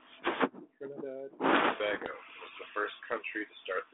Trinidad and Tobago was the first country to start this